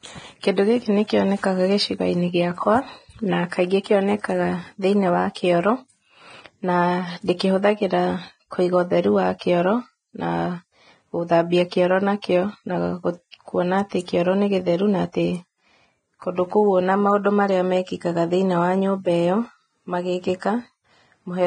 Kĩndũ gĩkĩ nĩ kĩonekaga gĩcigo-inĩ gĩakwa, na kaingĩ kĩonekaga thĩinĩ wa kĩoro, na ndĩkĩhũthagĩra kũiga ũteru wa kĩoro, na gũthambia kĩoro nakĩo, na kuona atĩ kĩoro nĩ gĩtheru na atĩ kũndũ kũu ona maũndũ marĩa mekĩkaga thĩinĩ wa nyũmba ĩyo, magĩkĩka, mũhera